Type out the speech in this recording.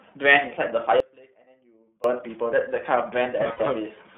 brand inside the fireplace burn people that that kind of brand that S_A_F is